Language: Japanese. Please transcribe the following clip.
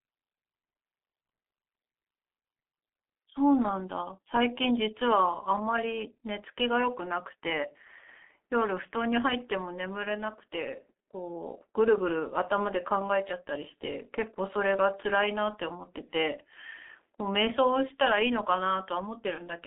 そうなんだ。最近実はあんまり寝つきが良くなくて、夜布団に入っても眠れなくて、こう、ぐるぐる頭で考えちゃったりして、結構それが辛いなって思ってて、こう瞑想したらいいのかなとは思ってるんだけ